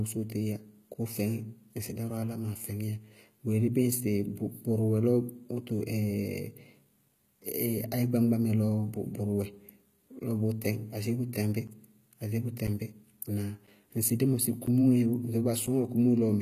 wosóotɩí yá kʋʋ fɛŋí ŋsɩ dá álámaa fɛŋíyá. Bʋ yelé bíɩ ŋsɩ bʋrʋ wɛ lɔ wóto áyégbáñgbá mɛ lɔ bʋrʋwɛ lɔ bʋʋ tɛñ, aséé bʋ tɛŋ bí. Ŋsɩ dí mɔsɩ kumúŋɛ wʋ yɛ baa sɔñŋa kumúŋɛ lɔɔ